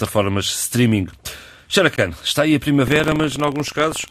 plataformas streaming. Sheila Khan, está aí a primavera, mas em alguns casos